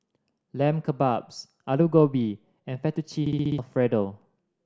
Lamb Kebabs Alu Gobi and Fettuccine Alfredo